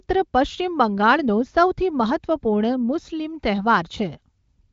ફિત્ર પશ્ચિમ બંગાળનો સૌથી મહત્ત્વપૂર્ણ મુસ્લિમ તહેવાર છે.